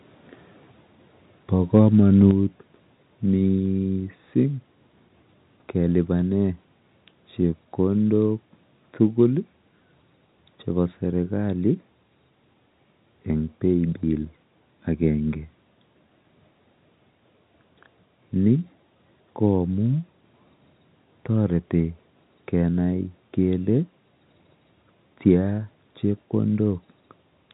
Po komonut miisin kelipane chepkondok tugul chepo serikali eng paybill akenge. Ni ko amu toreti kenai kele tia chepkondok